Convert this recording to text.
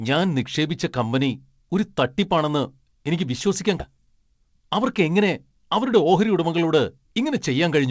ഞാൻ നിക്ഷേപിച്ച കമ്പനി ഒരു തട്ടിപ്പാണെന്ന് എനിക്ക് വിശ്വസിക്കാൻ അവർക്ക് എങ്ങനെ അവരുടെ ഓഹരി ഉടമകളോട് ഇങ്ങനെ ചെയ്യാൻ കഴിഞ്ഞു